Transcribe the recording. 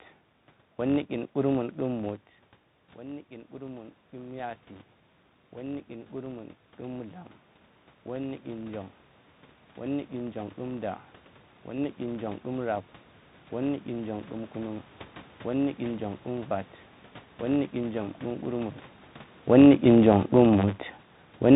won nu dyin kurmun kum mut, won ndu dyin kurmun ƙum miyasi, won nu dyin kurmun ƙum mullam, won nu dyin njong, won ndu dyinjong ƙum da, won nu dyin jong ƙum rab, won ndu dyin njong kum kunung, won nu dyin njong ƙum vat, won nu dyin njong kum kurmun, won ndu dyin njong ƙum mut, won